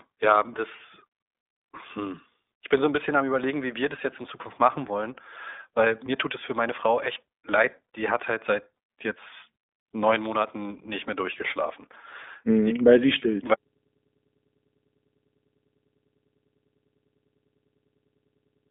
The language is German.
Ja, das. Hm. Ich bin so ein bisschen am Überlegen, wie wir das jetzt in Zukunft machen wollen, weil mir tut es für meine Frau echt Leid, die hat halt seit jetzt neun Monaten nicht mehr durchgeschlafen. Hm, die, weil sie stillt. Weil